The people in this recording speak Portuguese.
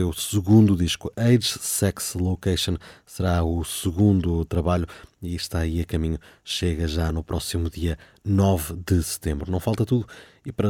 segundo disco, Age, Sex, Location, será o segundo trabalho e está aí a caminho, chega já no próximo dia 9 de setembro. Não falta tudo e para